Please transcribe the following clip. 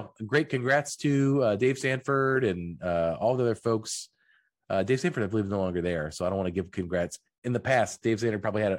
great. Congrats to uh, Dave Sanford and uh, all the other folks. Uh, Dave Sanford, I believe, is no longer there, so I don't want to give congrats. In the past, Dave Sanford probably had, a,